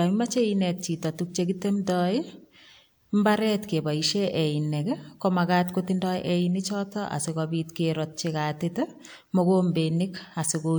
imoche inet chito tuk che kitemndoi mbaret keboisien einik, komagat kotindo einik choto asigopit kerotyi katit ii mogombenik asigochut